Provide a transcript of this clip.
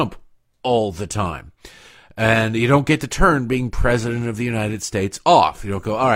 all the time. And you don't get to turn being president of the United States off. You don't go, all